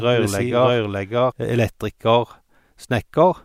Det vil si rørlegger, elektriker, snekker.